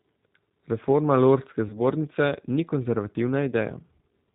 Reforma lordske zbornice ni konservativna ideja.